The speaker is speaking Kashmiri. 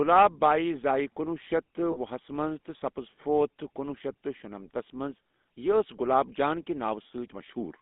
گُلاب بائی زأے کُنوُہ شیتھ وُہس منز تہِ سپد فوت کُنوُہ شیتھ تہٕ شُنمنتَھس منز یہٕ أس گُلاب جان کہِ ناو سۭتۍ مَشہوٗر۔